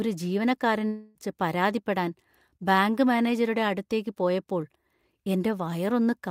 ഒരു ജീവനക്കാരനെക്കുറിച്ച് പരാതിപ്പെടാൻ ബാങ്ക് മാനേജരുടെ അടുത്തേക്ക് പോയപ്പോൾ എന്‍റെ വയർ ഒന്ന്